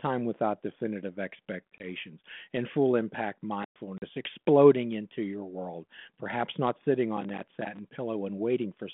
without definitive expectations and full impact mindfulness, exploding into your world. Perhaps not sitting on that satin pillow and waiting for